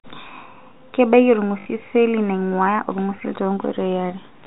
Kebaiki olng'usil seli nainguaya olngusil tto nkoitoi are.